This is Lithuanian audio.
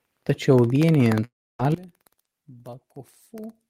Tačiau vienijant šalį "bakufu"